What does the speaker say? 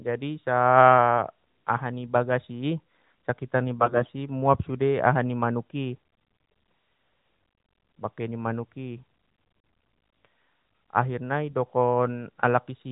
Jadi sa aha ni bagas i sakitar ni bagas i muap sude aha ni manuk i, bakke ni manuk i, akhirna i dokon alak i